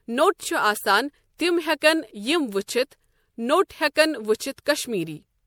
نوٚٹ چھُ آسان تِم ہیٚکن یِم وُچھتھ نوٚٹ ہیِٚکن وُچھتھ کشمیٖری ۔